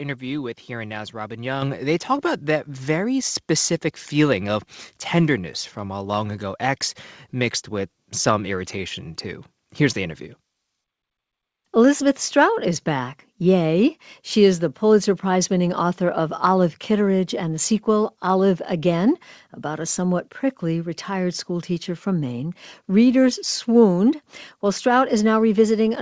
interview with Here and Now's Robin Young, they talk about that very specific feeling of tenderness from a long ago ex mixed with some irritation, too. Here's the interview. Elizabeth Strout is back. Yay! She is the Pulitzer Prize winning author of Olive Kitteridge and the sequel, Olive Again, about a somewhat prickly retired schoolteacher from Maine. Readers swooned. Well, Strout is now revisiting